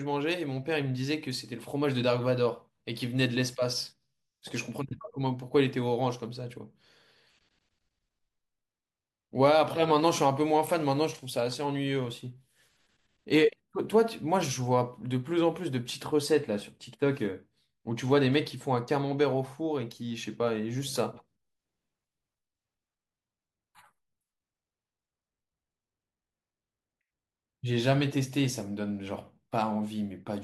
je mangeais. Et mon père, il me disait que c'était le fromage de Dark Vador et qu'il venait de l'espace. Parce que je comprenais pas comment, pourquoi il était orange comme ça, tu vois. Ouais, après, maintenant, je suis un peu moins fan. Maintenant, je trouve ça assez ennuyeux aussi. Et to- toi, tu- moi, je vois de plus en plus de petites recettes là sur TikTok euh, où tu vois des mecs qui font un camembert au four et qui, je sais pas, et juste ça. J'ai jamais testé ça me donne genre pas envie, mais pas